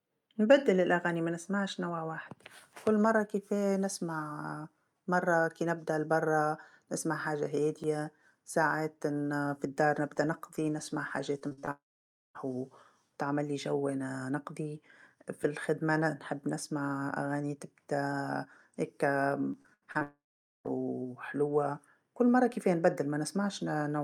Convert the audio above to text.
نبدل الأغاني مانسمعش نوع واحد، كل مره كيفاه نسمع مره كي نبدا برا نسمع حاجه هاديه، ساعات ن- فالدار نبدا نقضي نسمع حاجات تاع وتعملي جو وأنا نقضي، فالخدمة ن- نحب نسمع أغاني تاع هكا وحلوة، كل مرة كيفاه نبدل مانسمعش نوعية